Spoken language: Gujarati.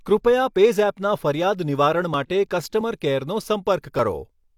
કૃપયા પૅઝેપના ફરિયાદ નિવારણ માટે કસ્ટમર કેરનો સંપર્ક કરો